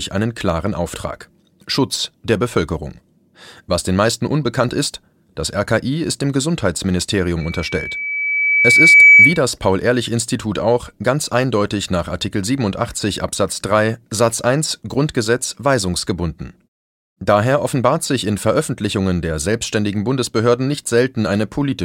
einen klaren Auftrag. Schutz der Bevölkerung. Was den meisten unbekannt ist, das RKI ist dem Gesundheitsministerium unterstellt. Es ist, wie das Paul-Ehrlich-Institut auch, ganz eindeutig nach Artikel 87 Absatz 3 Satz 1 Grundgesetz weisungsgebunden. Daher offenbart sich in Veröffentlichungen der selbstständigen Bundesbehörden nicht selten eine politische